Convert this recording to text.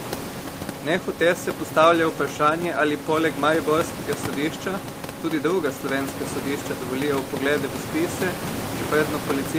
Nehote se postavlja vprašanje ali poleg mariborskega sodišča tudi druga slovenska sodišča dovolijo vpoglede v spise, še predno policija